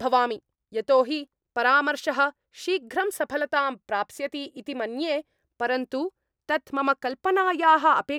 भवामि यतोहि परामर्शः शीघ्रं सफलतां प्राप्स्यति इति मन्ये, परन्तु तत् मम कल्पनायाः